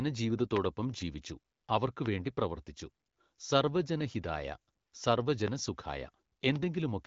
ജനജീവിതത്തോടൊപ്പം ജീവിച്ചു, അവർക്ക് വേണ്ടി പ്രവർത്തിച്ചു. സർവ്വജനഹിതായ, സർവ്വജനസുഖായ എന്തെങ്കിലുമൊക്കെ